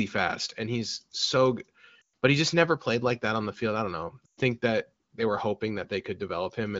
fast, and he's so. G- but he just never played like that on the field. I don't know. think that they were hoping that they could develop him, and